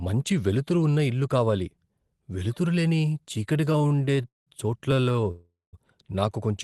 మంచి వెలుతురు ఉన్న ఇల్లు కావాలి, వెలుతురు లేని చీకటిగా ఉండే చోట్లలో నాకు కొంచెం